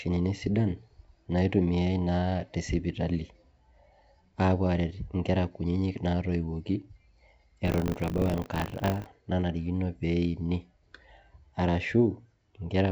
mashinini sidan naitumiai naa te sipitali aapuo aaret nkera kunyinyik naatoiwuoki neton itu ebau enkata nanarikino peeini arashu nkera